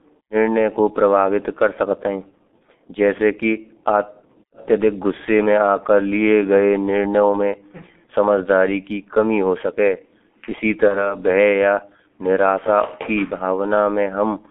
निर्णय को प्रभावित कर सकते हैं। जैसे कि अत्यधिक गुस्से में आकर लिये गये निर्णयों में समझदारी की कमी हो सके। इसी भय या निराशा की भावना में हम